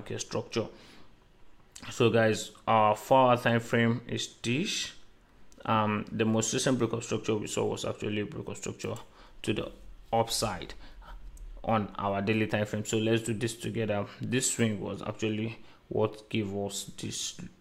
structure so guys our four hour time frame is this um the most recent breakout structure we saw was actually a break of structure to the upside on our daily time frame so let's do this together this swing was actually what gave us this